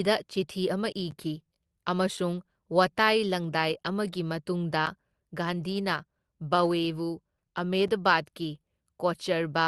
ꯆꯤꯊꯤ ꯑꯃ ꯏꯈꯤ ꯑꯃꯁꯨꯡ ꯋꯥꯇꯥꯏ ꯂꯪꯗꯥꯏ ꯑꯃꯒꯤ ꯃꯇꯨꯡꯗ ꯒꯥꯟꯙꯤꯅ ꯚꯋꯦꯕꯨ ꯑꯍꯃꯦꯗꯕꯥꯗꯀꯤ ꯀꯣꯆꯔꯕ